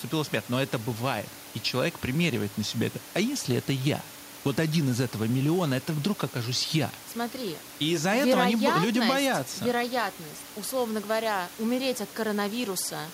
наступила смерть. Но это бывает. И человек примеривает на себе это. А если это я? вот один из этого миллиона, это вдруг окажусь я. Смотри. И из-за этого они, люди боятся. Вероятность, условно говоря, умереть от коронавируса